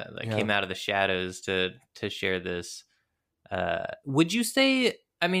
that yeah. came out of the shadows to to share this uh would you say i mean